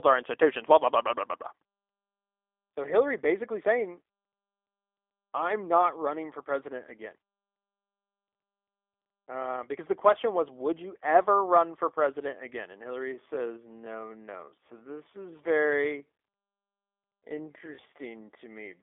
our institutions, blah blah blah blah blah blah blah. So Hillary basically saying, I'm not running for president again. Uh, because the question was, would you ever run for president again? And Hillary says, no, no. So this is very interesting to me